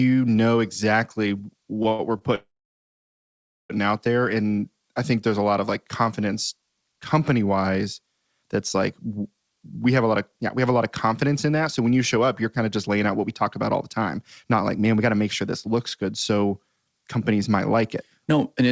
know exactly what we're putting out there, and I think there's a lot of like confidence company wise that's like we have a lot of yeah we have a lot of confidence in that. So when you show up, you're kind of just laying out what we talk about all the time, not like man, we got to make sure this looks good so companies might like it. No, and